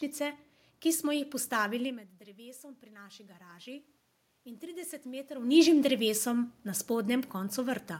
žičnice, ki smo jih postavili med drevesom pri naši garaži in trideset metrov nižjim drevesom na spodnjem koncu vrta.